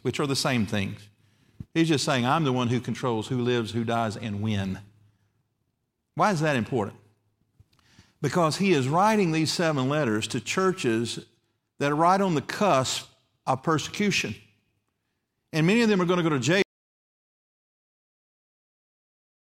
which are the same things. He's just saying, I'm the one who controls who lives, who dies, and when. Why is that important? Because he is writing these seven letters to churches that are right on the cusp of persecution. And many of them are going to go to jail.